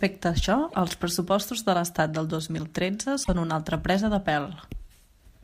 Respecte a això, els pressupostos de l'Estat del dos mil tretze són una altra presa de pèl.